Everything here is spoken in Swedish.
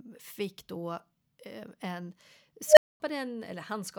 fick då en skapade en, eller han